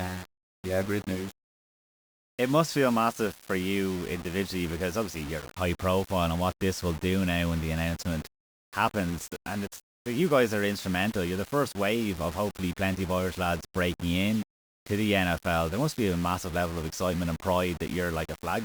um, yeah, great news. It must feel massive for you individually because obviously you're high profile and what this will do now when the announcement happens. And it's you guys are instrumental. You're the first wave of hopefully plenty of Irish lads breaking in to the NFL, there must be a massive level of excitement and pride that you're like a flag